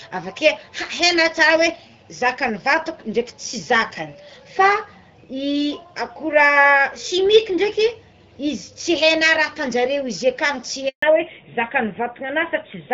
avakeo hainao tsara oé zakan'ny vatako dreky tsy zakany fa i akora simiky ndreky izy tsy hainao raha ataonjaré io izy akany tsy hainao oé zakan'ny vatananao ve sa tsy